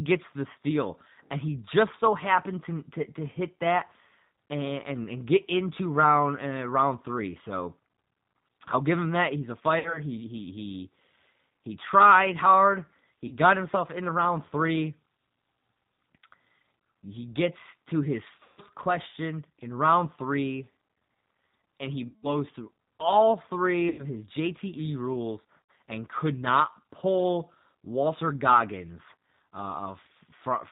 gets the steal. And he just so happened to, to, to hit that and, and, and, get into round uh, round three. So I'll give him that. He's a fighter. He he he he tried hard. He got himself into round three. He gets to his first question in round three, and he blows through all three his JTE rules and could not pull Walton Goggins uh, uh